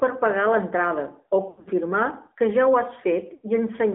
per pagar l'entrada o confirmar que ja ho has fet i ensenyar